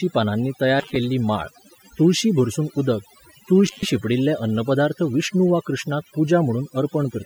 पानांनी तयार केल्ली माळ, तुळशी भरसून उदक, तुळशी शिंपडिल्ले अन्नपदार्थ विष्णू वा कृष्णाक पुजा म्हणून अर्पण करतात.